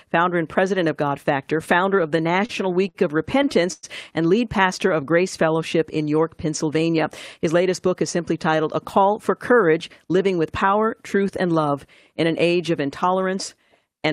founder and president of God Factor, founder of the National Week of Repentance, and lead pastor of Grace Fellowship in York, Pennsylvania. His latest book is simply titled A Call for Courage Living with Power, Truth, and Love in an Age of Intolerance and